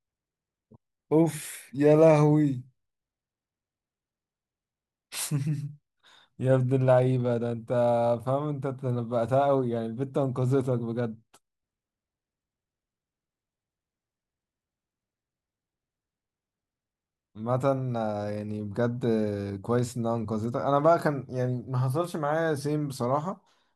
اوف يا لهوي يا ابن اللعيبة ده انت فاهم انت تنبأتها قوي يعني البت انقذتك بجد عامة آه، يعني بجد آه، كويس انها انقذتك انا بقى كان يعني ما حصلش معايا سيم بصراحة